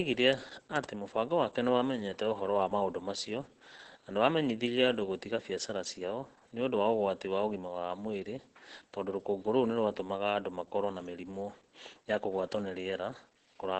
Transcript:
oigire atĩ mũbango wake nĩ wamenyete ũhoro wa maũndũ macio na nĩ wamenyithirie andũ gũtiga biacara ciao nĩ ũndũ wa ũgwati wa ũgima wa mwĩrĩ tondũ rũkũngũ rũu nĩ rwatũmaga andũ makorwo na mĩrimũ ya kũgwatwo nĩ rĩera,